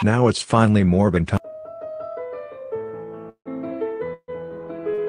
Now it's finally Morbin time.